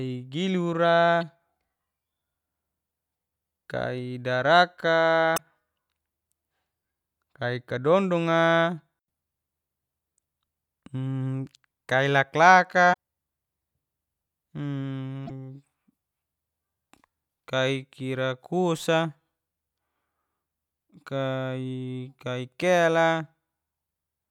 gilura, kai daraka, kai kadon donga, kai laklaka, kai girakusa, kai kela.